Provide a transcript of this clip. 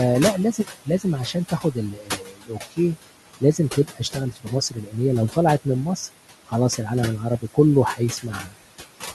فلا لازم لازم عشان تاخد ال ال الاوكي لازم تبقى اشتغلت في مصر لان هي لو طلعت من مصر خلاص العالم العربي كله هيسمعها